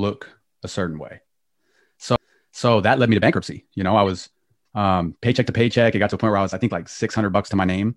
look a certain way. So that led me to bankruptcy. You know, I was um, paycheck to paycheck. It got to a point where I was, I think, like 600 bucks to my name